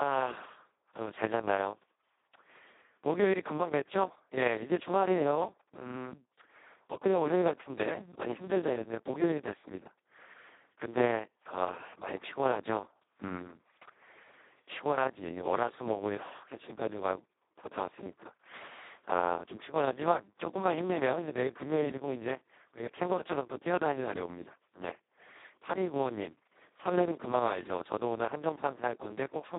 아 여러분 잘 잤나요? 목요일이 금방 됐죠? 예 이제 주말이에요. 음 엊그제 어, 월요일 같은데 많이 힘들다 이랬는데 목요일이 됐습니다. 근데 아 많이 피곤하죠. 음 피곤하지. 월화수목을 이렇게 지금까지 버텨왔으니까. 아, 좀 피곤하지만 조금만 힘내면 이제 내일 금요일이고 이제 우리가 캥거루처럼 또 뛰어다닐 날이 옵니다. 네. 8295님, 설레는 그맘 알죠? 저도 오늘 한정판 살 건데 꼭